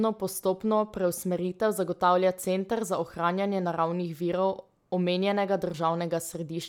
postopno preusmeritev zagotavlja Center za ohranjanje naravnih virov omenjenega državnega središča